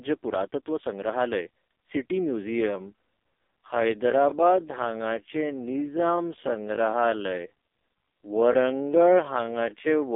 पुरातत्व संग्रहालय, city museum, Hyderabad हांगाचें निजाम संग्रहालय, वरंगळ हांगाचें